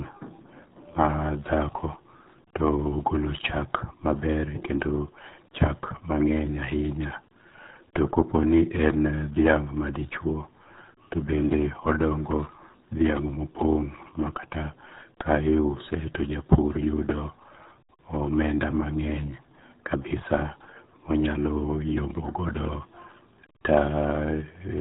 madhako to ogolo chak maber kendo chak mang'eny ahinya. To kopo ni en dhiang' madichuo to bende odongo dhiang' mopong' makata ka iuse to japur yudo omenda mang'eny kabisa monyalo yombo godo